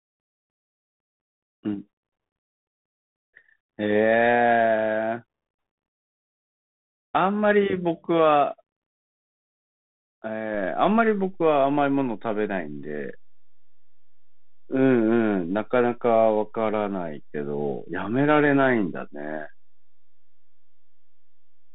うん。ええあんまり僕は、ええあんまり僕は甘いもの食べないんで、うんうん。なかなかわからないけど、やめられないんだね。